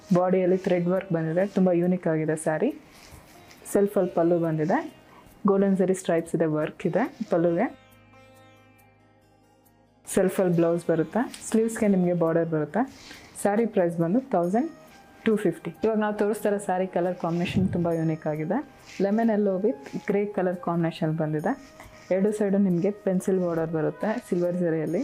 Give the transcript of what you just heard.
ಬಾಡಿಯಲ್ಲಿ thread work ಬಂದಿದೆ ತುಂಬ ಯೂನಿಕ್ ಆಗಿದೆ ಸ್ಯಾರಿ ಸೆಲ್ಫಲ್ ಪಲ್ಲು ಬಂದಿದೆ ಗೋಲ್ಡನ್ ಸರಿ ಸ್ಟ್ರೈಪ್ಸ್ ಇದೆ ವರ್ಕ್ ಇದೆ ಪಲ್ಲುಗೆ ಸೆಲ್ಫಲ್ ಬ್ಲೌಸ್ ಬರುತ್ತೆ ಸ್ಲೀವ್ಸ್ಗೆ ನಿಮಗೆ ಬಾರ್ಡರ್ ಬರುತ್ತೆ ಸ್ಯಾರಿ ಪ್ರೈಸ್ ಬಂದು ತೌಸಂಡ್ ಟೂ ಫಿಫ್ಟಿ ಇವಾಗ ನಾವು ತೋರಿಸ್ತಾರ ಸ್ಯಾರಿ ಕಲರ್ ಕಾಂಬಿನೇಷನ್ ತುಂಬ ಯೂನಿಕ್ ಆಗಿದೆ lemon yellow with grey colour combination ಬಂದಿದೆ ಎರಡು ಸೈಡು ನಿಮಗೆ ಪೆನ್ಸಿಲ್ ಬಾರ್ಡರ್ ಬರುತ್ತೆ ಸಿಲ್ವರ್ ಜರಿಯಲ್ಲಿ